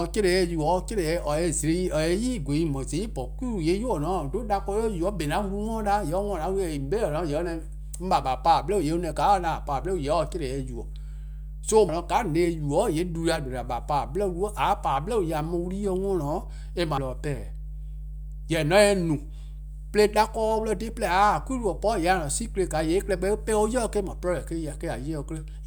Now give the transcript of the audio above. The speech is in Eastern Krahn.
:or se-a 'chlee-deh yubo:, or se-a 'chlee-deh :zlo 'i :or se-eh 'i :gweh 'i :mor :zai' po 'kei-wlu. :yee' 'yu :or :ne-a 'dakor' yu :yee' or 'kpa an wlu-a-dih worn da 'weh. :yee' :on 'be :or :ne-a 'o or 'da a 'nyi-a po-a 'bli wlu, :yee' on 'da :ka or 'da :a po-a 'bli wlu :yee' or se 'chlee-deh yubo:' so :or :ne-a 'o :ka :on se-eh yubo: :yee': blu ya :due-deh: :a po-a 'bli wlu, :mor :a po-a 'bli wlu :yee' :a mu wlu-' dih worn-orih, eh mu-a :porluh-dih 'pehn-dih. Jorwor: :mor :on se no, 'de 'dakor' 'ye-dih :dhe 'de :a 'ye 'kwi-wlu po, :yee' :a-a' secrete-a klehkpeh eh 'pehn 'o on ybei' deh eh-: no problem :eh 'ye-dih-a 'kle,